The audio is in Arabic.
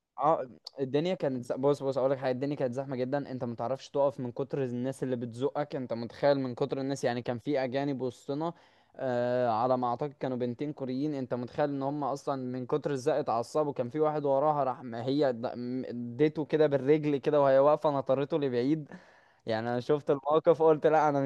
اه الدنيا كانت ز- بص بص اقول لك حاجه الدنيا كانت زحمه جدا انت ما تعرفش تقف من كتر الناس اللي بتزقك انت متخيل من كتر الناس يعني كان في اجانب وسطنا آه على ما اعتقد كانوا بنتين كوريين انت متخيل ان هم اصلا من كتر الزق اتعصبوا كان في واحد وراها راح ما هي د- م- اديته كده بالرجل كده وهي واقفه نطرته لبعيد يعني انا شفت الموقف قلت لا انا